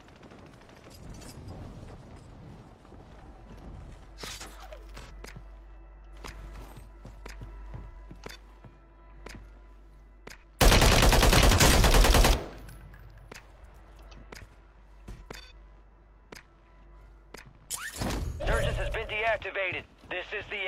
deactivated. This is the